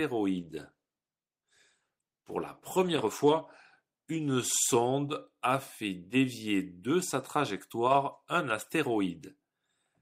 astéroïde. Pour la première fois, une sonde a fait dévier de sa trajectoire un astéroïde.